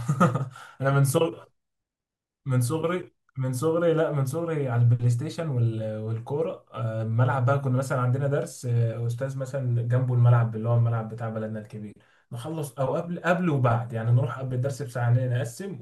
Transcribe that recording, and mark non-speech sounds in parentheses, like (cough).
(laughs) انا من صغر من صغري من صغري لا من صغري على البلاي ستيشن وال- والكوره آه، الملعب بقى كنا مثلا عندنا درس آه، استاذ مثلا جنبه الملعب اللي هو الملعب بتاع بلدنا الكبير نخلص او قبل قبل وبعد يعني نروح قبل الدرس بساعه نقسم